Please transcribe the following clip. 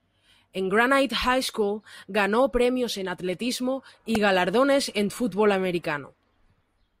En Granite High School ganó premios en atletismo y galardones en fútbol americano.